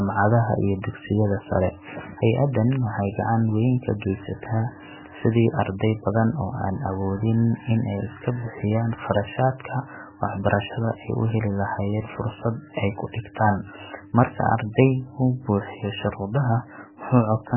jaamacadaha iyo dugsiyada sare. Hay’addan waxay gacan weyn ka geysataa sidii arday badan oo aan awoodin in ay iska bixiyaan kharashaadka waxbarashada ay u heli lahaayeen fursad ay ku dhigtaan. Marka ardaygu buuxiyo shuruudaha, wuxuu codsan